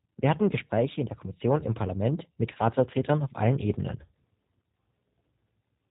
Wir hatten Gespräche in der Kommission, im Parlament, mit Ratsvertretern auf allen Ebenen.